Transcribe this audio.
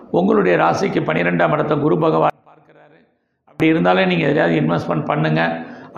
உங்களுடைய ராசிக்கு பன்னிரெண்டாம் இடத்தை குரு பகவான் பார்க்குறாரு அப்படி இருந்தாலே நீங்கள் எதையாவது இன்வெஸ்ட்மெண்ட் பண்ணுங்கள்